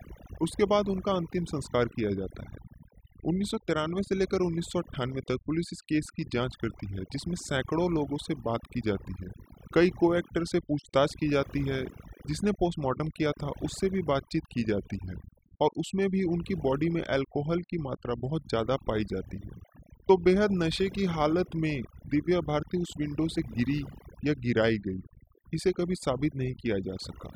उसके बाद उनका अंतिम संस्कार किया जाता है उन्नीस से लेकर उन्नीस तक पुलिस इस केस की जांच करती है जिसमें सैकड़ों लोगों से बात की जाती है कई को एक्टर से पूछताछ की जाती है जिसने पोस्टमार्टम किया था उससे भी बातचीत की जाती है और उसमें भी उनकी बॉडी में अल्कोहल की मात्रा बहुत ज़्यादा पाई जाती है तो बेहद नशे की हालत में दिव्या भारती उस विंडो से गिरी या गिराई गई इसे कभी साबित नहीं किया जा सका